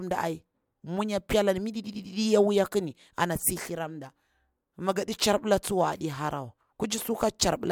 mda ai, munya pelani minidiya wu yaku kini ana tsi thlira mda, mi gaɗi charbila tsuwa aɗi harawa, kuci tsu ka charbila